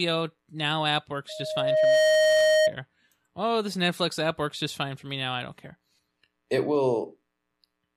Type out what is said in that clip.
Now app works just fine for me right now. I don't care. Oh, this Netflix app works just fine for me now. I don't care. It will